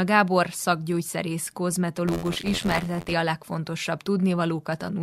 Gábor, szakgyógyszerész kozmetológus ismerteti a legfontosabb tudnivalókat a